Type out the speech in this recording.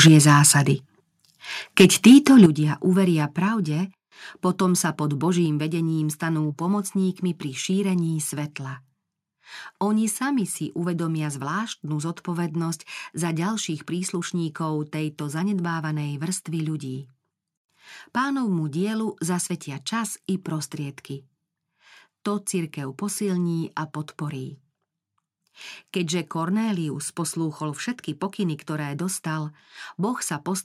Božie zásady. Keď títo ľudia uveria pravde, potom sa pod Božím vedením stanú pomocníkmi pri šírení svetla – oni sami si uvedomia zvláštnu zodpovednosť za ďalších príslušníkov tejto zanedbávanej vrstvy ľudí. Pánovmu dielu zasvetia čas i prostriedky. To cirkev posilní a podporí. Keďže Cornelius poslúchol všetky pokyny, ktoré dostal, Boh sa